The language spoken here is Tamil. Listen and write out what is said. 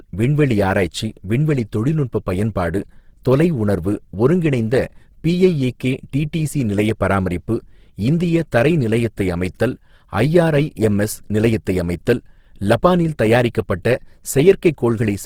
விண்வெளி ஆராய்ச்சி, விண்வெளி தொழில்நுட்பப் பயன்பாடு, தொலை உணர்வு, ஒருங்கிணைந்த பிஐஏகே டிடிசி நிலைய பராமரிப்பு, இந்திய தரை நிலையத்தை அமைத்தல், ஐஆர்ஐஎம்எஸ் நிலையத்தை அமைத்தல், லபான் இல் தயாரிக்கப்பட்ட செயற்கை கோள்களை